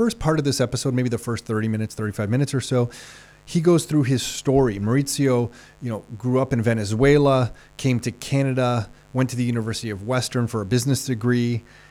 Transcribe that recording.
first part of this episode, maybe the first 30 minutes, 35 minutes or so, he goes through his story. Mauricio, you know, grew up in Venezuela, came to Canada, went to the University of Western for a business degree,